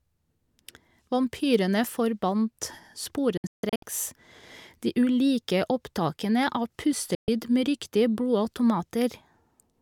Vampyrene forbant sporenstreks de ulike opptakene av pustelyd med riktige blodautomater.